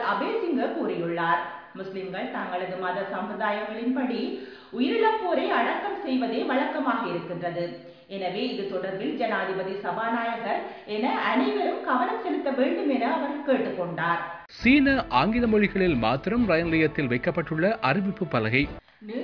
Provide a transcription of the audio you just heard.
அபேசிங்க கூறியுள்ளார் முஸ்லிம்கள் தங்களது மத சம்பிரதாயங்களின்படி உயிரிழப்போரை அடக்கம் செய்வதே வழக்கமாக இருக்கின்றது எனவே இது தொடர்பில் ஜனாதிபதி சபாநாயகர் என அனைவரும் கவனம் செலுத்த வேண்டும் என அவர் கேட்டுக்கொண்டார் சீன ஆங்கில மொழிகளில் மாத்திரம் ரயில் நிலையத்தில் வைக்கப்பட்டுள்ள அறிவிப்பு பலகை நீண்ட